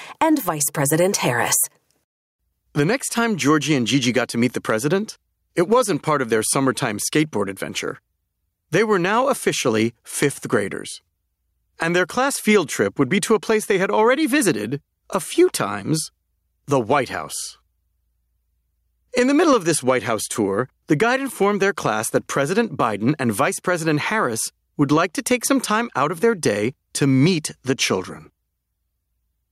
and Vice President Harris. The next time Georgie and Gigi got to meet the president, it wasn't part of their summertime skateboard adventure. They were now officially fifth graders. And their class field trip would be to a place they had already visited a few times the White House. In the middle of this White House tour, the guide informed their class that President Biden and Vice President Harris would like to take some time out of their day to meet the children.